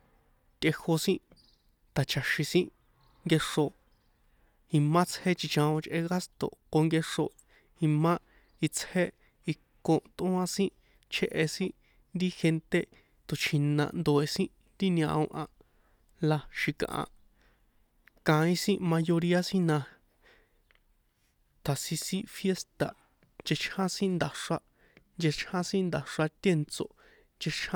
tꞌejó sin tja̱cha̱xi̱n sin nkexro imá tsjé chichaon ichꞌe gásto̱ nko nkéxro imá itsjé iko tꞌóan sin chjéhe sin ri gente tso̱chjina ndoe̱ sin ti ñao a la xi̱kaha kaín sin mayoría sin na tjasin sin fiésta̱ nchechján sin nda̱xra nchechján sin nda̱xra tèntso̱ nchechján